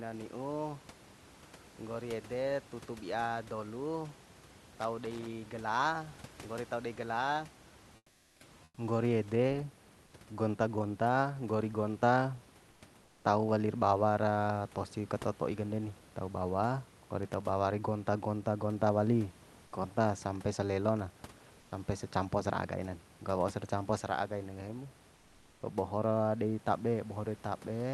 ni'u nggori ede tutu bi'a dolu tau dei gala nggori tau dei gala nggori ede gonta gonta nggori gonta tau walir bawa ra tosi ka toto'i kande ni tau bawa nggori tau bawa re gonta gonta gonta wali gonta sampesa lelo na sampesa campo sara'a kaina ni waursa campo sara'a kai re nggahimu boho ra dei tabe boho dei tabe